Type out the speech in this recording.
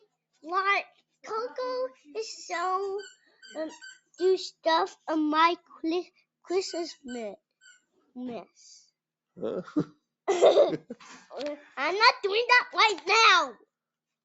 want Coco is so. Um, do stuff on my Christmas list. Huh? I'm not doing that right now.